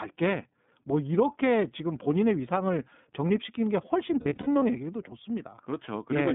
갈게. 뭐 이렇게 지금 본인의 위상을 정립시키는 게 훨씬 대통령에게도 좋습니다. 그렇죠. 그리고 예.